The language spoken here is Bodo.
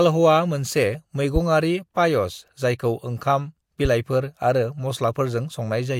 "गालह'आ मोनसे मैगङारि पायस जायखौ ओंखाम, बिलाइफोर आरो मसलाफोरजों संनाय